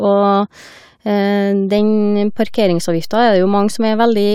Og den parkeringsavgifta er det jo mange som er veldig